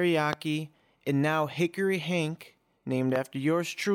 teriyaki, and now Hickory Hank, named after yours